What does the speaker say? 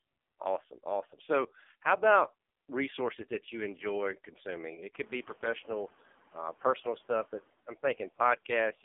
Awesome. Awesome. So, how about resources that you enjoy consuming? It could be professional, uh, personal stuff, but I'm thinking podcasts,